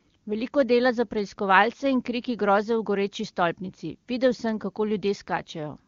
Veliko dela za preiskovalce in Kriki groze v goreči stolpnici: 'Videl sem, kako ljudje skačejo'.